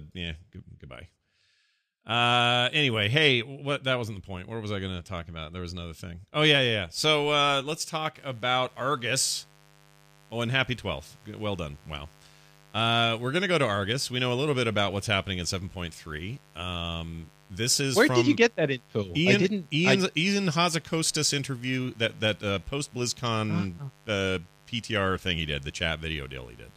yeah, goodbye. Uh, anyway, hey, what? That wasn't the point. What was I going to talk about? There was another thing. Oh yeah, yeah. So uh, let's talk about Argus. Oh, and happy 12th. Well done. Wow. Uh, we're going to go to Argus. We know a little bit about what's happening at 7.3. Um, this is where did you get that info? Ian, I didn't. Ian, I... Ian Hazzikostas interview that that uh, post BlizzCon uh-huh. uh, PTR thing he did, the chat video deal he did.